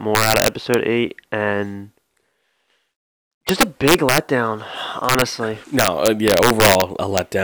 more out of episode eight, and just a big letdown, honestly. No, uh, yeah, overall a letdown.